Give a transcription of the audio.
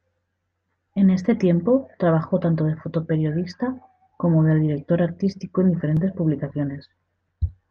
En este tiempo trabajó tanto de fotoperiodista como de director artístico en diferentes publicaciones.